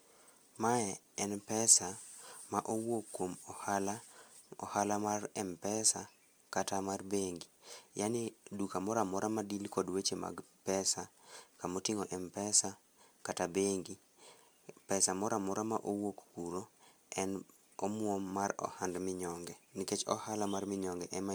Mae en pesa ma owuok kuom ohala ,ohala mar Mpesa kata mar bengi. Yaani, duka moro amora ma deal kod weche mag pesa kamotingo Mpesa kata bengi. Pesa moro amor ama owuok kuro en omuom mar ohand minyonge nikech ohala mar ohand minyonge ema